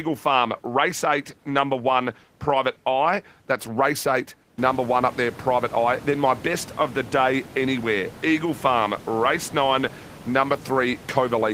Eagle Farm, race eight, number one, Private Eye. That's race eight, number one up there, Private Eye. Then my best of the day anywhere, Eagle Farm, race nine, number three, Kovalica.